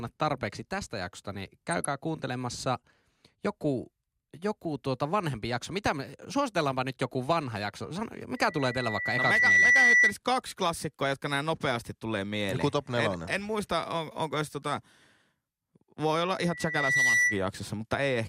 tarpeeksi tästä jaksosta, niin käykää kuuntelemassa joku, joku tuota vanhempi jakso. Mitä me, suositellaanpa nyt joku vanha jakso. Sano, mikä tulee teillä vaikka no ekaksi no mekä, mieleen? Mekä heittelis kaksi klassikkoa, jotka näin nopeasti tulee mieleen. Joku top nelonen. En, en muista, on, onko se tota voi olla ihan tsäkälä samassakin jaksossa, mutta ei